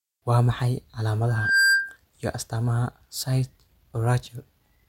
Waa maxay calaamadaha iyo astaamaha cyst urachal?